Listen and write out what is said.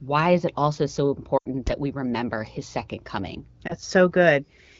Why is it also so important that we remember his second coming? That's so good.